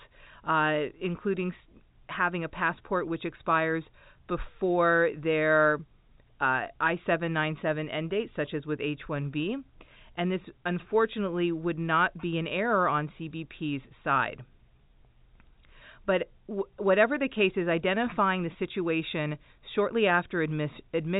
uh, including having a passport which expires before their uh, I 797 end date, such as with H 1B. And this unfortunately would not be an error on CBP's side. But w- whatever the case is, identifying the situation shortly after admis-